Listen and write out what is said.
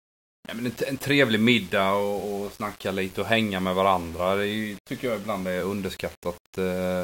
Nej, men en, en trevlig middag och, och snacka lite och hänga med varandra. Det är, tycker jag ibland är underskattat. Eh,